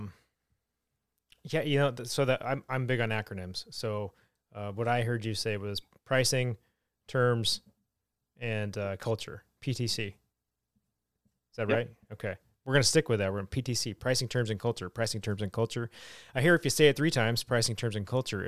yeah, you know, so that I'm I'm big on acronyms, so uh, what I heard you say was pricing, terms, and uh, culture PTC. Is that yep. right? Okay. We're going to stick with that. We're in PTC, pricing terms and culture, pricing terms and culture. I hear if you say it three times, pricing terms and culture,